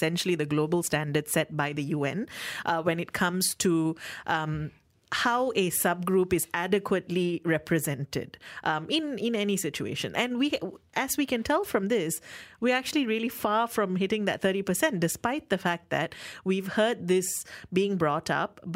essentially the global standard set by the UN uh, when it comes to. Um, how a subgroup is adequately represented um, in in any situation, and we, as we can tell from this, we're actually really far from hitting that thirty percent, despite the fact that we've heard this being brought up